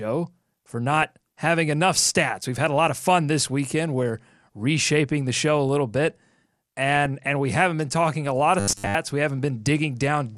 show for not having enough stats. We've had a lot of fun this weekend. We're reshaping the show a little bit. And, and we haven't been talking a lot of stats. We haven't been digging down